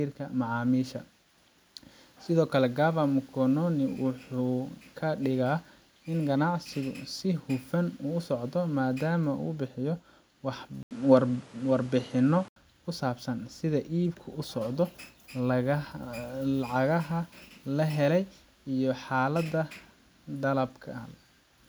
macaamiisha. Sidoo kale, Gava Mkononi wuxuu ka dhigaa in ganacsigu si hufan u socdo maadaama uu bixiyo warbixinno ku saabsan sida iibku u socdo, lacagaha la helay, iyo xaaladda dalabka.